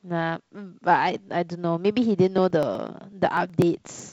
nah mm but I I don't know maybe he didn't know the the updates